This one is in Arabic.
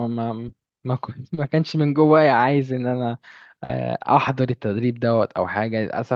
ما ما, كنت ما كانش من جوايا عايز ان انا آه، احضر التدريب دوت او حاجة للاسف